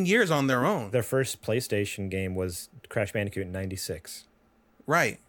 years on their own. Their first PlayStation game was Crash Bandicoot in 96. Right.